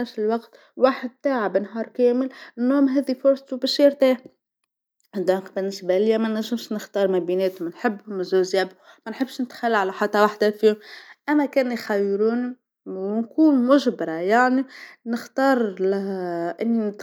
نفس الوقت الواحد تاعب النهار كامل، النوم هذاك فرصتو باش يرتاح، إذن بالنسبه ليا ما نجمش نختار ما بيناتهم، نحبهم للزوزات، ما نحبش نتخلى على حتى وحده فيهم، أما كان يخيروني ونكون مجبره يعني نختار أني